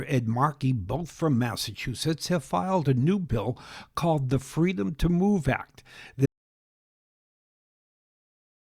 Ed Markey, both from Massachusetts, have filed a new bill called the Freedom to Move Act. This